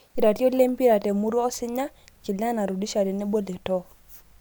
Iratiot lempira temurua osinya; Kilena, Rudisha tenebo Letoo